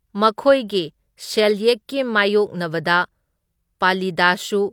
ꯃꯈꯣꯢꯒꯤ ꯁꯦꯜꯌꯦꯛꯀꯤ ꯃꯥꯢꯌꯣꯛꯅꯕꯗ ꯄꯥꯂꯤꯗꯁꯨ